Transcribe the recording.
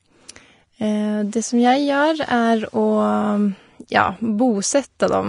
Det som jeg gjør, er å, ja, bosette dem,